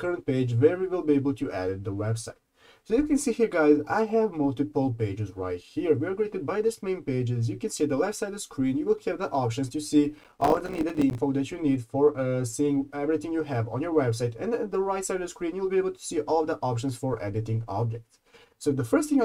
current page where we will be able to edit the website. So you can see here guys, I have multiple pages right here. We are greeted by this main page. As you can see the left side of the screen, you will have the options to see all the needed info that you need for uh, seeing everything you have on your website. And the right side of the screen, you'll be able to see all the options for editing objects. So the first thing